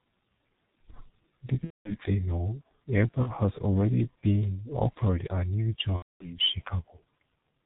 Little they know Eva has already been offered a new job Chicago.